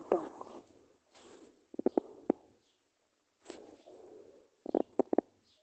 dongo